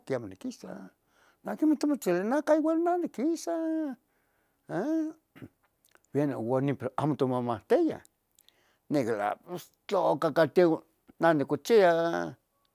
amo niquisa, nah canah igua amo niquisa, ah, uan amo timomohtia niquila pos tloca nah nicochia